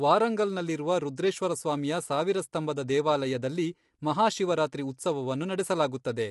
ವಾರಂಗಲ್ನಲ್ಲಿರುವ ರುದ್ರೇಶ್ವರ ಸ್ವಾಮಿಯ ಸಾವಿರ ಸ್ತಂಭದ ದೇವಾಲಯದಲ್ಲಿ ಮಹಾಶಿವರಾತ್ರಿ ಉತ್ಸವವನ್ನು ನಡೆಸಲಾಗುತ್ತದೆ.